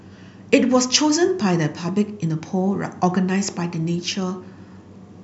it was chosen by the public in a poll organised by the Nature